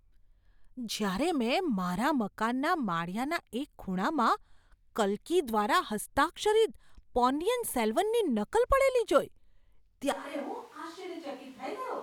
જ્યારે મેં મારા મકાનના માળિયાના એક ખૂણામાં કલ્કી દ્વારા હસ્તાક્ષરિત પોન્નિયિન સેલ્વનની નકલ પડેલી જોઈ, ત્યારે હું આશ્ચર્યચકિત થઈ ગયો!